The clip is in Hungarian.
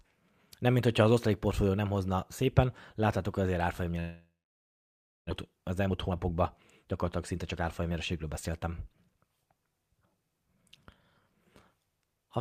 Nem, mint hogyha az osztalék portfólió nem hozna szépen, látjátok, azért árfolyamnyereség múlt, az elmúlt hónapokban gyakorlatilag szinte csak árfolyamnyereségről beszéltem. A